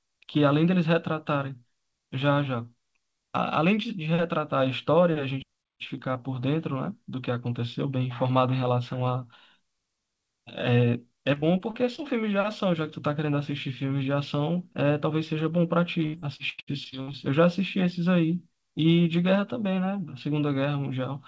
Que além deles retratarem, já, já. a- além de, de retratar a história, a gente ficar por dentro, né, do que aconteceu, bem informado em relação a. É, é bom porque são filmes de ação, já que tu tá querendo assistir filmes de ação, é, talvez seja bom pra ti assistir esses filmes. Eu já assisti esses aí. E de guerra também, né? da Segunda Guerra Mundial.